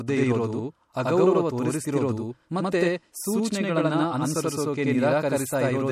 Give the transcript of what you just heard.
ಕೊಡ್ದೇ ಇರೋದು, ಅಗೌರವ ತೋರಿಸ್ತಿರೋದು ಮತ್ತೆ ಸೂಚ್ನೆಗಳ್ನ ಅನುಸರಿಸೋಕೆ ನಿರಾಕರಿಸ್ತಾ ಇರೋದೆಲ್ಲ